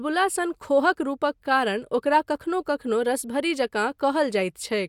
बुलबुला सन खोहक रूपक कारण ओकरा कखनो कखनो रसभरी जकाँ कहल जाइत छैक।